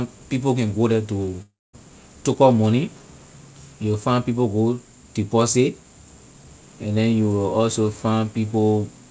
people can go the to takor money you will find people go deposit and then you will also find people